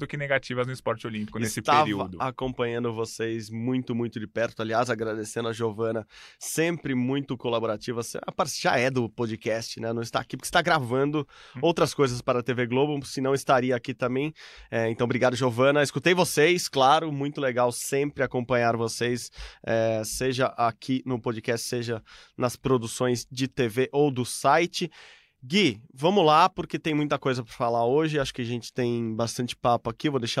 do que negativas no esporte olímpico nesse Estava período. acompanhando vocês muito, muito de perto. Aliás, agradecendo a Giovana, sempre muito colaborativa. É a parte já é do podcast, né? Não está aqui porque está gravando hum. outras coisas para a TV Globo, se não estaria aqui também. É, então, obrigado, Giovana. Escutei vocês, claro, muito legal sempre acompanhar vocês, é, seja aqui no podcast, seja nas produções de TV ou do site. Gui, vamos lá, porque tem muita coisa para falar hoje. Acho que a gente tem bastante papo aqui. Vou deixar